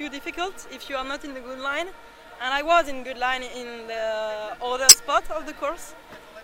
difficult if you are not in the good line, and I was in good line in the other spot of the course,